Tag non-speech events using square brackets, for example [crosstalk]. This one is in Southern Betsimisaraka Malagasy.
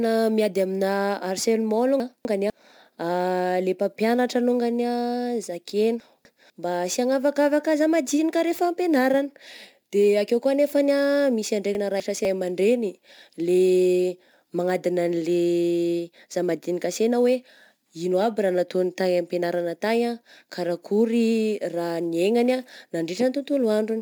miady aminà harcelement longany ah, [hesitation] le mpampianatra longany ah zakaigna mba sy hanavakavaky zàmadinika rehefa am-pianaragna, de akeo koa nefany misy andraikitra ansena ray aman-dreny le manadigna anle aza madinika ansena hoe ino aby raha nataony tagny am-pianarana tagny ah, karakory raha niaignany ah nandritra ny tontolo androny.